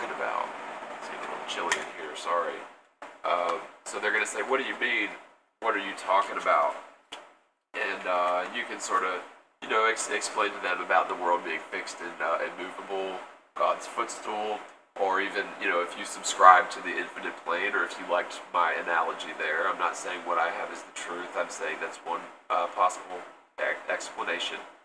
about? It's getting a little chilly in here, sorry. Uh, so they're going to say, what do you mean? What are you talking about? And uh, you can sort of, you know, ex explain to them about the world being fixed and, uh, and movable, God's footstool, or even, you know, if you subscribe to the infinite plane or if you liked my analogy there. I'm not saying what I have is the truth. I'm saying that's one uh, possible explanation,